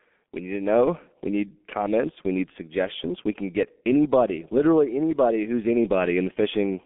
We need to know. We need comments. We need suggestions. We can get anybody, literally anybody who's anybody in the fishing